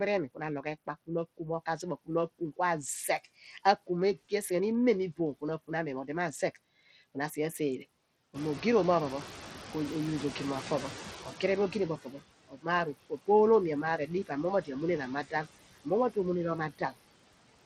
kpirium ku na alogh ekpa ku na kum okazi pho ku na kum ku azegh ku esighe mem iboom ku miin mo odi na zeqh ku sique asereh iyo ogiron ogiron mo pho pho ko use pho oghirom ofor pho ko krip oghirom mo opo pho omaar opolomi amum mo odi amuneen amadan